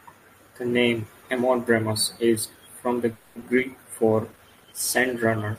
The name "Ammodramus" is from the Greek for "sand runner".